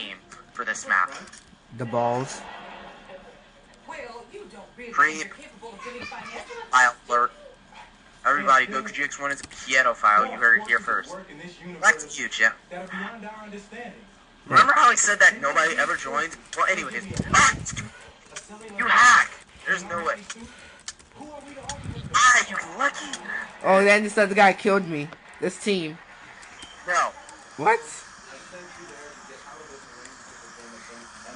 game for this map. The balls. Creep, file alert. Everybody, go GX1 is a piano file. You heard it here first. That's cute, yeah. Remember how I said that nobody ever joins? Well, anyways. Ah! You hack! There's no way. Ah, you lucky! Oh, then this other guy killed me. This team. No. What?